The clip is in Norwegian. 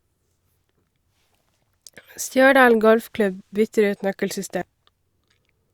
Stjørdal golfklubb bytter ut nøkkelsystemet